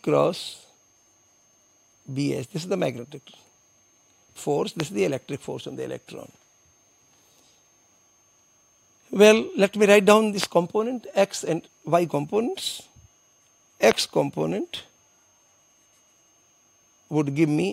cross BS. This is the magnetic force, this is the electric force on the electron. Well, let me write down this component x and y components. x component would give me